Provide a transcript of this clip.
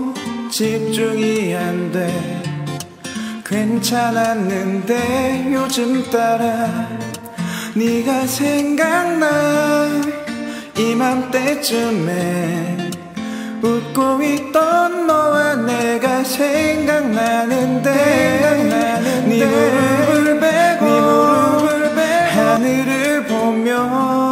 집중이 안 돼 괜찮았는데 요즘 따라 네가 생각나 이맘때쯤에 웃고 있던 너와 내가 생각나는데 네 무릎을 베고 하늘을